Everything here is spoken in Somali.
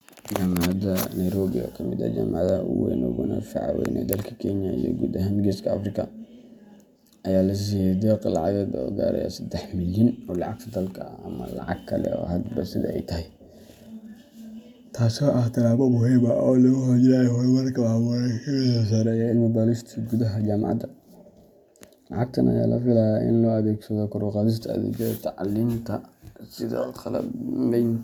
Jamacaada nairobi oo kamiid jamacadhaha ogu wawen oo madhafacaad dalka kenya iyo gud ahan africa aya lasasiye deq lacageed oo gareysa sadax milyan oo lacagta dalka ama sitha ee tahay, taso ah tilabo muhiim ah oo lagu hojinayo marka ee wax barashaada gudaha jamacaada lacagta aya lafilaya in lo adhegsadho kor uqadhista sitha qab liminta,